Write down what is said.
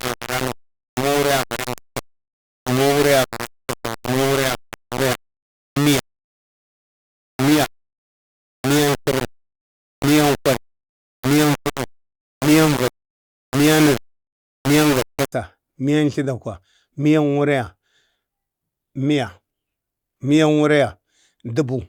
avarau ezdu gumo waraya avaro gatkasa, gumo wuraya avaran tladakwa, gumo wuraya avaran wuraya, miya, miyan gade, miyan serin, miyan kwan, miyan hudu, miyan vadi, miyan ezdu, miyan gatkasa, miyan tladakwa, miyan waraya dupu